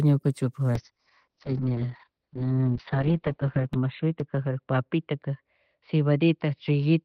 ñukanchikpa nachu, chay ña nini sarita kajarka, mashuita kajarka papitakajarka, cebadita, triguito,